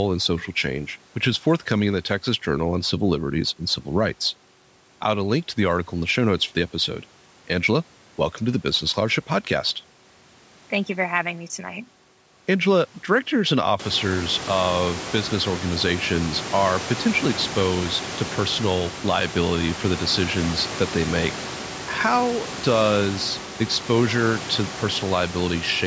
in Social Change, which is forthcoming in the Texas Journal on Civil Liberties and Civil Rights. I'll add a link to the article in the show notes for the episode. Angela, welcome to the Business Scholarship Podcast. Thank you for having me tonight. Angela, directors and officers of business organizations are potentially exposed to personal liability for the decisions that they make. How does exposure to personal liability shape